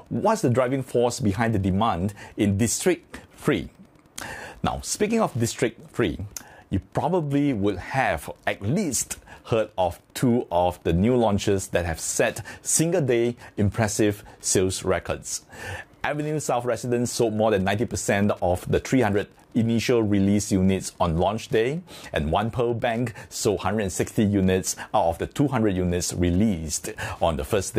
what's the driving force behind the demand in District 3. Now, speaking of District 3, you probably would have at least heard of two of the new launches that have set single day impressive sales records. Avenue South Residence sold more than 90% of the 300 initial release units on launch day, and One Pearl Bank sold 160 units out of the 200 units released on the first